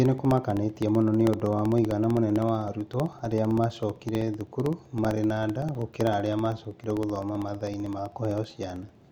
nĩ kũmakirie mũno nĩ ũndũ wa mũigana mũnene wa arutwo arĩa maacokire cukuru marĩ na nda gũkĩra arĩa maacokire gũthoma mathaa-inĩ ma kũheo ciana.